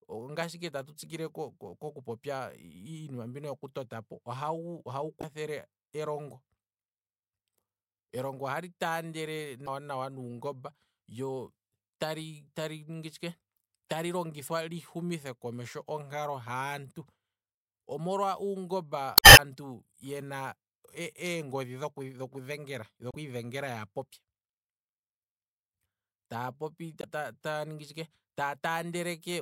Ongashi ike tatu tsikile kiinima mbika yoku totapo, ohagu kwathele elongo, elongo ohali taandele nuungomba lyo tali tali ningi tshike, tali longithwa lishumithe komesho nkalo haantu, omolwa uungomba aantu yena eengodhi dhoku dhengela, dho kwiidhengela yapopye, taa popi taya taandeleke